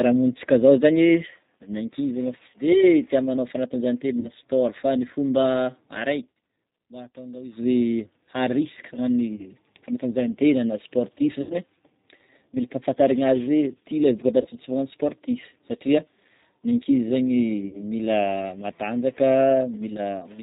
fiarahamonintsika zao zegny ny ankizy zegny efa tsy de tia manao fagnatanjahantegna sport fa ny fomba araiky mahatonga izy hoe harisika hagnano ny fanatanjahantena na sportif a mila ampahafantarigny azy hoe ty le voka-dratsy tsy magnano sportif satria ny ankizy zegny mila matanjaka, mila